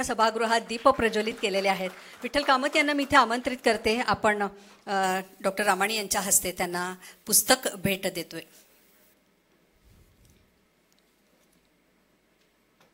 सभागृहात दीप प्रज्वलित केलेले आहेत विठ्ठल कामत यांना मी इथे आमंत्रित करते आपण डॉक्टर रामाणी यांच्या हस्ते त्यांना पुस्तक भेट देतो